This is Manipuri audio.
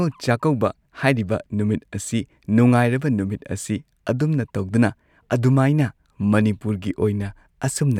ꯆꯥꯛꯀꯧꯕ ꯍꯥꯏꯔꯤꯕ ꯅꯨꯃꯤꯠ ꯑꯁꯤ ꯅꯨꯡꯉꯥꯏꯔꯕ ꯅꯨꯃꯤꯠ ꯑꯁꯤ ꯑꯗꯨꯝꯅ ꯇꯧꯗꯨꯅ ꯑꯗꯨꯃꯥꯏꯅ ꯃꯅꯤꯄꯨꯔꯒꯤ ꯑꯣꯏꯅ ꯑꯁꯨꯝꯅ